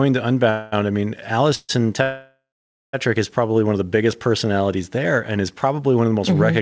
to Unbound, I mean, Alison Tetrick is probably one of the biggest personalities there, and is probably one of the most mm-hmm.